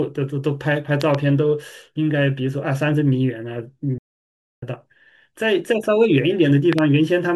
都都都拍拍照片，都应该比如说二三十米远啊，你到。再再稍微远一点的地方，原先他